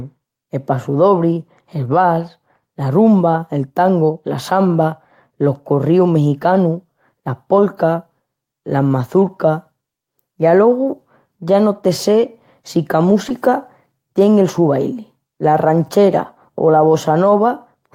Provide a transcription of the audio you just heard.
e passu-dobri, el vas, la rumba, el tango, la samba, los corríus mexicanus, las polkas, las mazurkas. I alogu ya no te sé si ca música tien el su baili, la ranchera o la bossa nova, por